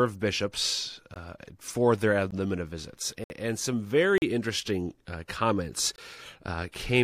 of bishops uh, for their ad limina visits, and, and some very interesting uh, comments uh, came